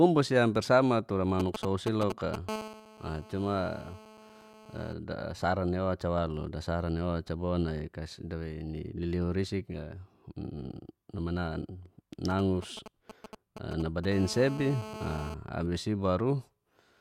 bumbu si ampir sm tura manuk sous illoka cuman dasarani bo o'ca waluk nai dawei ni liliur isik nangus nbadein sebi, abis ibaru.